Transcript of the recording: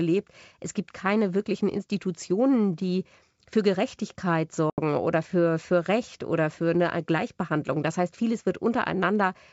gelebt. Es gibt keine wirklichen Institutionen, die für Gerechtigkeit sorgen oder für, für Recht oder für eine Gleichbehandlung. Das heißt, vieles wird untereinander